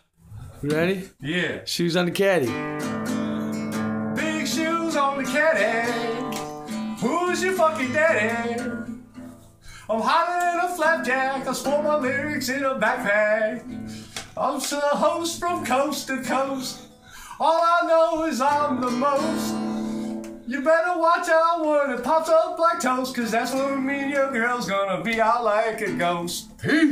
Ready? Yeah. Shoes on the caddy. Big shoes on the caddy. Who's your fucking daddy? I'm hotter than a flapjack. I store my lyrics in a backpack. I'm the host from coast to coast. All I know is I'm the most. You better watch out when it pops up like toast, cause that's what me and your girl's gonna be out like a ghost.